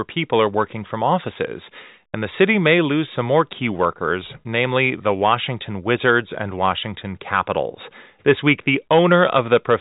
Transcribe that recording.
people are working from offices. And the city may lose some more key workers, namely the Washington Wizards and Washington Capitals. This week, the owner of the